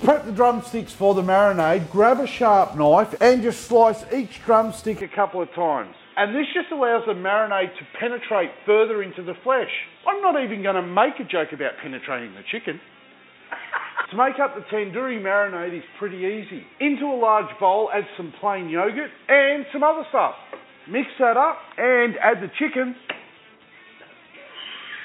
prep the drumsticks for the marinade, grab a sharp knife and just slice each drumstick a couple of times. And this just allows the marinade to penetrate further into the flesh. I'm not even gonna make a joke about penetrating the chicken. to make up the tandoori marinade is pretty easy. Into a large bowl, add some plain yogurt and some other stuff. Mix that up and add the chicken